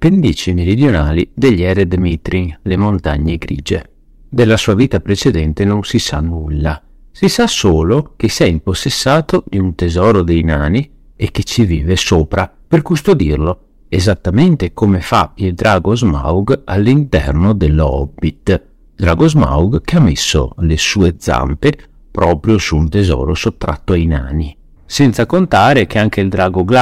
pendici meridionali degli Eredmitri, le montagne grigie. Della sua vita precedente non si sa nulla. Si sa solo che si è impossessato di un tesoro dei nani e che ci vive sopra per custodirlo, esattamente come fa il drago Smaug all'interno dello Hobbit. Drago Smaug che ha messo le sue zampe proprio su un tesoro sottratto ai nani. Senza contare che anche il drago